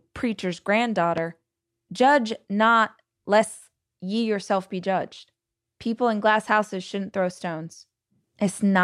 preacher's granddaughter, judge not, lest ye yourself be judged. People in glass houses shouldn't throw stones. It's